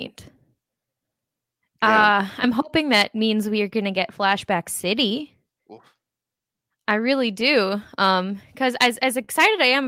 Yeah. Uh, I'm hoping that means we are going to get Flashback City. Oof. I really do. Um, because as as excited I am